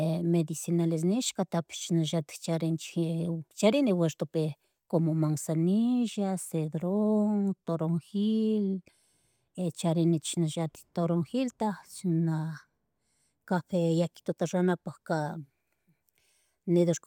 medicinales nishkatapish chashnallatik charichik charini huertopi como manzanilla, cedrón, toronjil, charini chasna toronjilta chashna cafe yakituta ranapaka nedorkuna